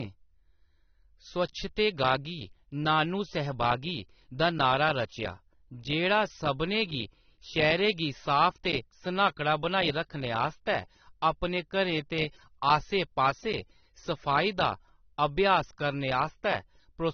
'स्वच्छतेगागि नानु सहभागि' दा नारा रचेआ, जेह्‌‌ड़ा सभनें गी शैह्‌रै गी साफ ते सन्हाकड़ा बनाई रक्खने आस्तै अपने घरें ते आस्सै-पास्सै सफाई दा अभ्यास करने आस्तै